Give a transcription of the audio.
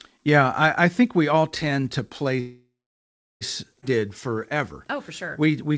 Yeah, I, I think we all tend to place did forever. Oh, for sure. We we